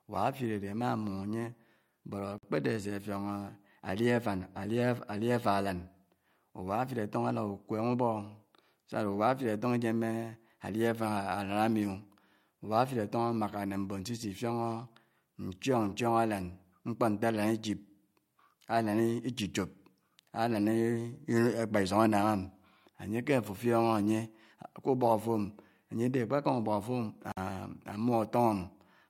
Uwáfid ádè ánà ányè but ò ákpèdè ásè fióngò áli áfá, áli áfá áli áli áfá álán uwáfid átòng álà ukwèngè ubòk ò sádè uwáfid átòng iyèmmè áli átá álàn ámj ò uwáfid átòng ámaká nè mbòn sè isifiòngò nchòng nchòng álán mkpò ntè àlàn ichip álán ichichòp álán (s) ikpà isòng ánnáng m, ányè kè àfò áfiòngò ányè k'u ubòk àfò m, ányè dè ákpè kámá ubòk àfò ámum átòng